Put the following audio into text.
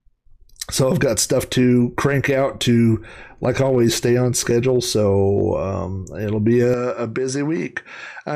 so I've got stuff to crank out to, like always, stay on schedule. So um, it'll be a, a busy week. Uh,